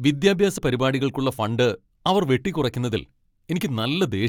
വിദ്യാഭ്യാസ പരിപാടികൾക്കുള്ള ഫണ്ട് അവർ വെട്ടിക്കുറയ്ക്കുന്നതിൽ എനിക്ക് നല്ല